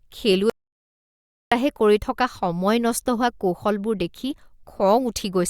খেলুৱৈসকলে একেৰাহে কৰি থকা সময় নষ্ট হোৱা কৌশলবোৰ দেখি খং উঠি